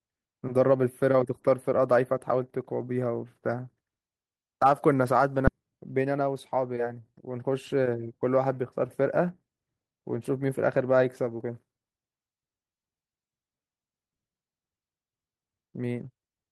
ندرب الفرقة وتختار فرقة ضعيفة تحاول تقوى بيها وبتاع تعرف كنا ساعات بين انا واصحابي يعني ونخش كل واحد بيختار فرقة ونشوف مين في الاخر بقى يكسب وكده مين